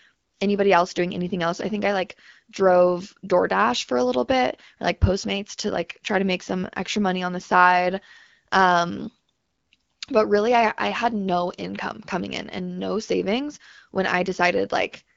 anybody else doing anything else. I think I like drove DoorDash for a little bit, or like Postmates to like try to make some extra money on the side. Um, but really I, I had no income coming in and no savings when I decided like